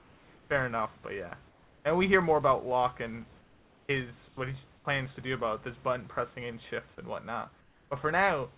fair enough, but yeah, and we hear more about Locke and his what he plans to do about this button pressing and shifts and whatnot. But for now,